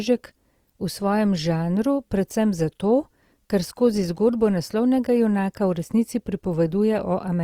v svojem žanru predvsem zato, ker skozi zgodbo naslovnega junaka v resnici pripoveduje o